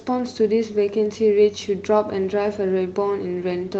response to this vacancy rates should drop and drive a rebound in rentals